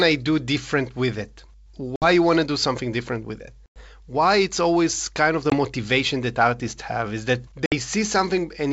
i do different with it why you want to do something different with it why it's always kind of the motivation that artists have is that they see something and